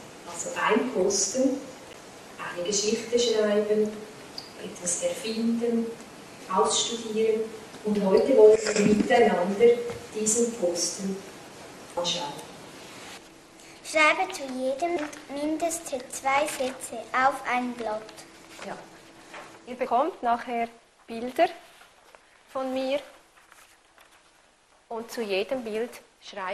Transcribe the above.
Also ein Posten eine Geschichte schreiben, etwas erfinden, ausstudieren und heute wollen wir miteinander diesen Posten anschauen. Schreibe zu jedem Bild mindestens zwei Sätze auf ein Blatt. Ja. Ihr bekommt nachher Bilder von mir und zu jedem Bild schreibst